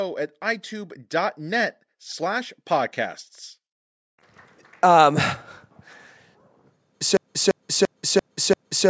at eyetube.net slash podcasts. Um,